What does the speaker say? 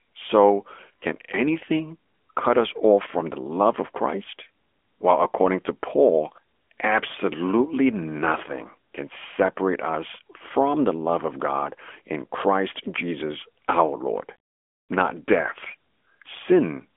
So, can anything cut us off from the love of Christ? Well, according to Paul, absolutely nothing can separate us from the love of God in Christ Jesus our Lord. Not death, Sin